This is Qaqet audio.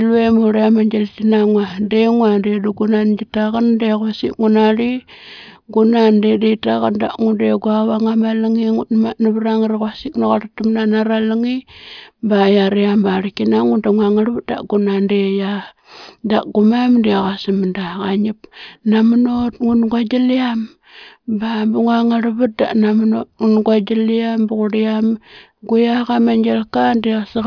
lne murl yiama gilki nangua, de ngnua de gunan qitanqan da quasik ngunarli ngunan de di taqan da ngua de guavang ama lingi ingut matna vrangt i quasik naquart tamna nara lingi. Ba yiare ama barlqi nangua dngua ngarlrat da ngunan de yia da ngumam de qasmda qainap namnot ngn guagiliam. Ba bngua ngarl vat da namnot ngn gua giliam bqurliam nguiak ama gilqa de qasaqat